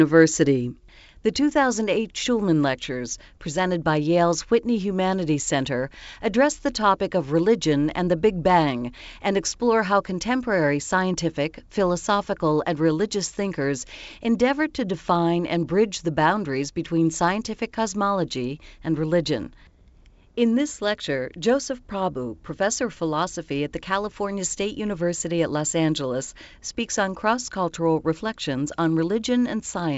University. The 2008 Shulman Lectures, presented by Yale's Whitney Humanities Center, address the topic of religion and the Big Bang and explore how contemporary scientific, philosophical, and religious thinkers endeavored to define and bridge the boundaries between scientific cosmology and religion. In this lecture, Joseph Prabhu, professor of philosophy at the California State University at Los Angeles, speaks on cross cultural reflections on religion and